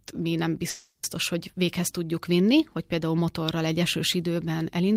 mi nem biztos, hogy véghez tudjuk vinni, hogy például motorral egy esős időben elindulunk,